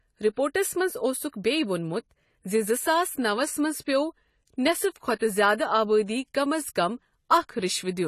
رِپورٹَس منٛز اوسُکھ بیٚیہِ وونمُت زِ زٕ ساس نَوس منٛز پٮ۪وٚو نٮ۪صِف کھۄتہٕ زِیٛادٕ آبٲدی کم از کم اکھ رٕشوٕ دِیوُن